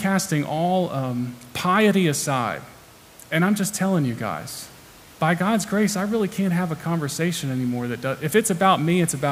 casting all um, piety aside, and I'm just telling you guys by God's grace, I really can't have a conversation anymore that does, if it's about me, it's about